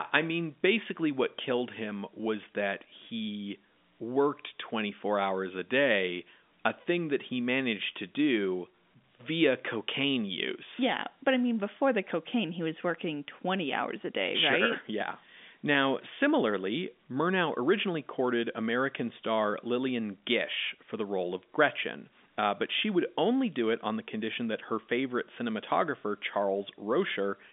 I mean, basically, what killed him was that he worked 24 hours a day, a thing that he managed to do via cocaine use. Yeah. But I mean, before the cocaine, he was working 20 hours a day, sure, right? Yeah. Now, similarly, Murnau originally courted American star Lillian Gish for the role of Gretchen, uh, but she would only do it on the condition that her favorite cinematographer, Charles Rosher,